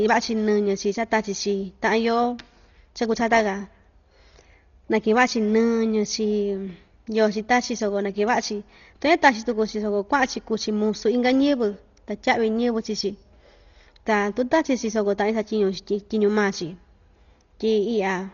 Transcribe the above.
vaꞌa‑chi niñɨ‑chi cha itachi‑chi taꞌan yoo cha ikuu‑chataka nakiꞌin vaꞌa‑chi niñɨ‑chi yoo‑chi ita‑chi soko nakiꞌin vaꞌa‑chi tu ña itachi‑ tuku‑chi soko kuaꞌan‑chi kuu‑chi musu inka ñiyɨvɨ ta tyaꞌvi ñiyɨvɨ chii‑chi ta tu tachi‑chi soko taꞌan‑chi satyiñu‑chi tyi tyiñu maa‑chi tyi iꞌya